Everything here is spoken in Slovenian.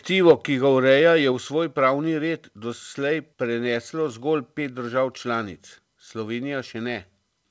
Direktivo, ki ga ureja, je v svoj pravni red doslej preneslo zgolj pet držav članic, Slovenija še ne.